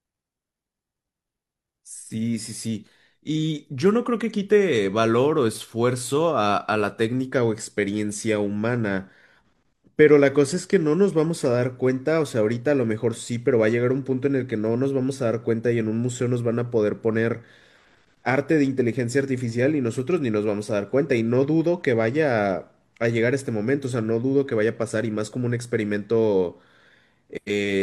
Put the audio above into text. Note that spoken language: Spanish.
Sí, sí, sí. Y yo no creo que quite valor o esfuerzo a, a la técnica o experiencia humana. Pero la cosa es que no nos vamos a dar cuenta, o sea, ahorita a lo mejor sí, pero va a llegar un punto en el que no nos vamos a dar cuenta y en un museo nos van a poder poner arte de inteligencia artificial y nosotros ni nos vamos a dar cuenta. Y no dudo que vaya a, a llegar este momento, o sea, no dudo que vaya a pasar y más como un experimento eh,